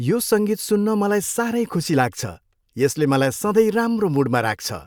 यो सङ्गीत सुन्न मलाई साह्रै खुसी लाग्छ। यसले मलाई सधैँ राम्रो मुडमा राख्छ।